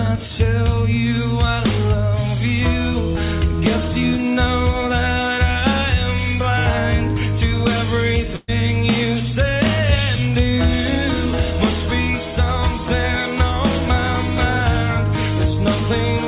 you